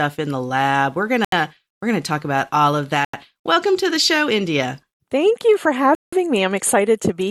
stuff in the lab. We're going to we're going to talk about all of that. Welcome to the show, India. Thank you for having me. I'm excited to be